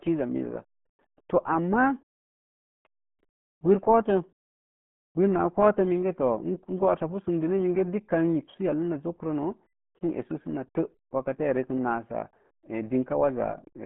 kiza mizzaz, to amma wir koto wir nagə koto, minge to n gorosapu sundemi, menge dikka n yipsu yalen na zokron ron, sə essu suna tə wakatə a rekən nassa, dinka waza a